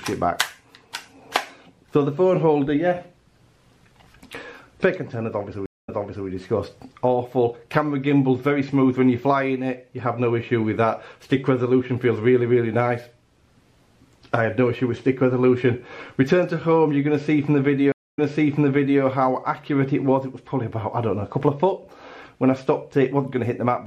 it back so the phone holder yeah fake antennas obviously we discussed awful camera gimbals very smooth when you're flying it you have no issue with that stick resolution feels really really nice I had no issue with stick resolution. Return to home, you're going to see from the video how accurate it was. It was probably about, I don't know, a couple of foot. When I stopped it, it wasn't going to hit the map, but